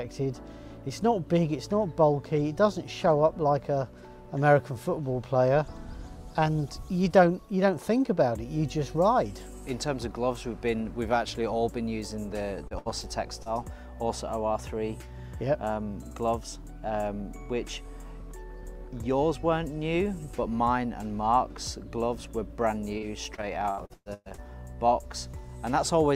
protected. It's not big, it's not bulky, it doesn't show up like a American football player, and you don't you don't think about it. You just ride. In terms of gloves, we've been we've actually all been using the the Orsa Textile, Orsa OR3 yep. um, gloves, um, which Yours weren't new, but mine and Mark's gloves were brand new straight out of the box. And that's always